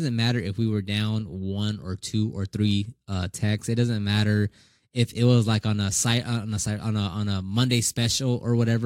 doesn't matter if we were down one or two or three uh, texts. It doesn't matter if it was like on a site on a site on a on a Monday special or whatever.